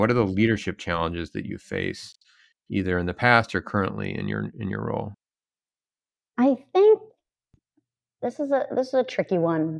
what are the leadership challenges that you face either in the past or currently in your in your role? I think this is a this is a tricky one,